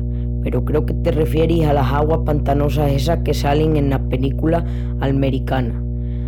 Peru creu que te refieris alas auguas pantanosas essas que salin enas penículas almericanas.